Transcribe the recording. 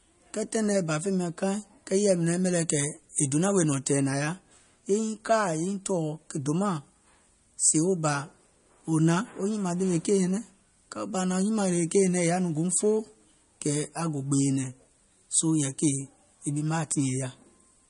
kɛɛ taìŋ nɛɛ̀ bȧ fè ɓɛìŋ kaaiŋ, kɛɛ e yèɛ miŋ naŋ yɛmɛ̀ kɛ̀ è donȧŋ weè nɔ̀ŋ tɛ̀ɛ̀ nȧŋ yaȧ, eiŋ nyiŋ kaȧ e nyiŋ tɔ̀ɔ̀ ke dòmaȧŋ, sèè wo bȧ wò hnȧŋ wò nyìmȧŋ ɗewè keì nyɛ̀nɛŋ, kɛɛ wo bȧ hnȧŋ wo nyimȧȧŋ ɗèwè keì nyɛ̀nɛŋ è yaȧ nɔŋ guùŋ foo, kɛ̀ aŋ gò gbèè nɛ̀ŋ, soo yɛ̀ì e kèè ɓimaà tiŋ è yaȧ.